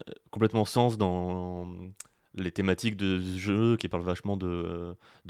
complètement sens dans les thématiques de ce jeu qui parlent vachement de, de